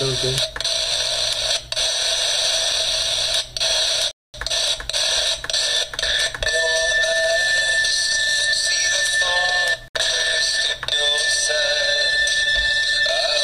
something.